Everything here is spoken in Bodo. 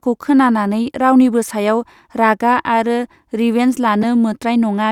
खोनानानै रावनिबो सायाव रागा आरो रिवेंज लानो मोत्राय नङा